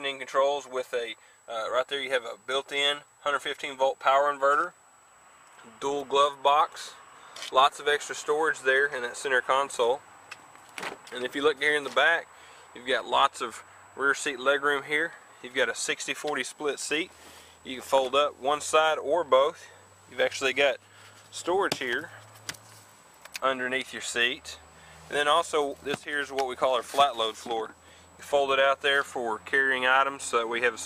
controls with a, uh, right there you have a built-in 115 volt power inverter, dual glove box, Lots of extra storage there in that center console. And if you look here in the back, you've got lots of rear seat legroom here. You've got a 60-40 split seat. You can fold up one side or both. You've actually got storage here underneath your seat. And then also this here is what we call our flat load floor. You fold it out there for carrying items so we have a